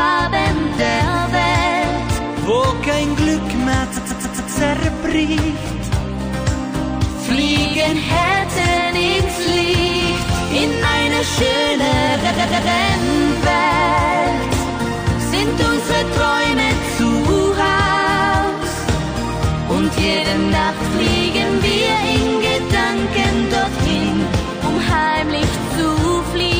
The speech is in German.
Farben der Welt, wo kein Glück mehr zerbricht. Fliegen Herzen ins Licht, in eine schönere Welt. Sind unsere Träume zu Haus und jede Nacht fliegen wir in